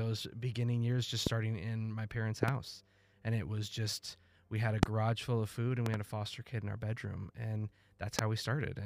those beginning years, just starting in my parents' house. And it was just, we had a garage full of food and we had a foster kid in our bedroom. And that's how we started.